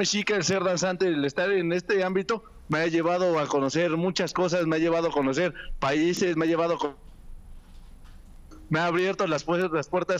mexica, el ser danzante, el estar en este ámbito me ha llevado a conocer muchas cosas, me ha llevado a conocer países, me ha llevado a me ha abierto las, las puertas